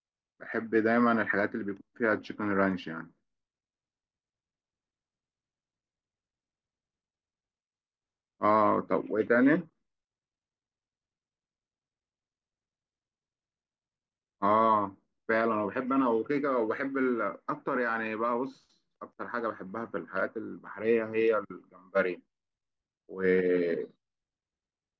بحب دايما الحاجات اللي بيكون فيها تشيكن رانش يعني اه طب وايه تاني اه فعلا انا بحب انا وكيكة وبحب ال- اكتر يعني بقى بص اكتر حاجة بحبها في الحاجات البحرية هي الجمبري